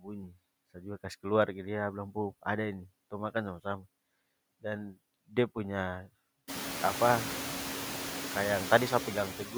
sembunyi, sa juga kasih keluar ke dia, sa bilang bob ada ini, ketong makan sama-sama. Dan de punya apa, kaya yang tadi sa pegang teguh